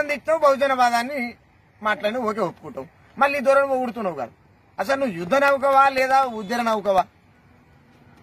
తిట్టావు బహుజనవాదాన్ని మాట్లాడి ఓకే ఒప్పుకుంటావు మళ్ళీ దూరం ఊడుతున్నావు కాదు అసలు నువ్వు యుద్ధ నౌకవా లేదా ఉద్యర నౌకవా